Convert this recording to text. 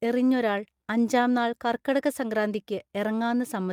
എറിഞ്ഞൊരാൾ അഞ്ചാംനാൾ കർക്കടകസംക്രാന്തിക്ക് എറങ്ങാന്ന്